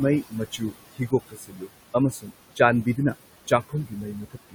ꯃꯩ ꯃꯆꯨ ꯍꯤꯒꯣꯛꯇ ꯁꯤꯜꯂꯨ ꯑꯃꯁꯨꯡ ꯆꯥꯟꯕꯤꯗꯨꯅ ꯆꯥꯈꯨꯝꯒꯤ ꯃꯩ ꯃꯨꯊꯠꯄꯤꯌꯨ꯫